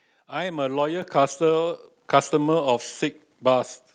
I am a loyal customer of Sitz bath